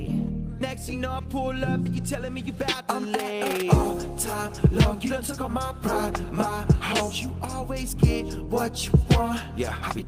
Next thing know, I pull up and you telling me you about to I'm late. All time long, you done took all my pride, my heart don't You always get what you want. Yeah, I be